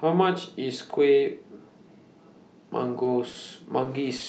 How much IS Kueh Manggis